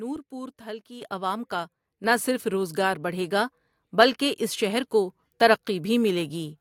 نورپورتھل کی عوام کا نا صرف روذگار بڑھے گا بلکه اس شہر کو ترقی بهی ملے گی۔